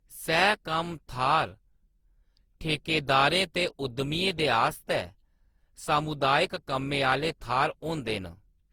सह-कम्म थाह्‌‌‌र ठेकेदारें ते उद्यमियें दे आस्तै सामुदायक कम्में आह्‌ले थाह्‌‌‌र होंदे न।